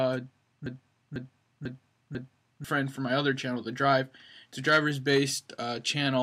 a friend for my other channel, The Drive. It's a driver's based uh, channel